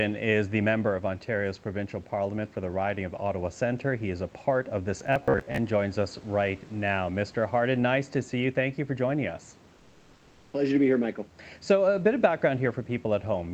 is the member of Ontario's provincial parliament for the riding of Ottawa Centre. He is a part of this effort and joins us right now. Mr. Harden, nice to see you. Thank you for joining us. Pleasure to be here, Michael. So, a bit of background here for people at home.